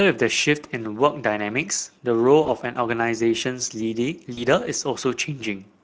with the shift in work dynamics the role of an organisation's leader is also changing